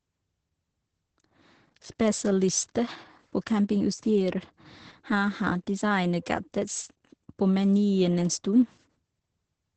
Spesialister på campingutstyr har hatt designergadgets på menyen en stund.